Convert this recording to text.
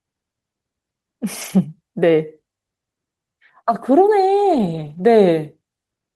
네. 아, 그러네. 네.